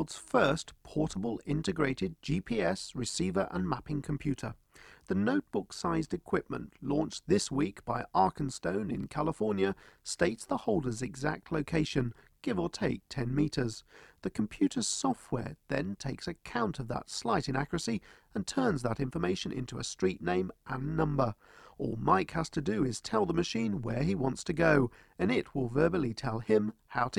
first portable integrated GPS receiver and mapping computer. The notebook sized equipment, launched this week by Arkenstone in California, states the holder's exact location, give or take 10 meters. The computer's software then takes account of that slight inaccuracy and turns that information into a street name and number. All Mike has to do is tell the machine where he wants to go, and it will verbally tell him how to